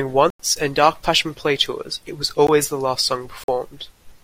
Once and Dark Passion Play tours it was always the last song performed.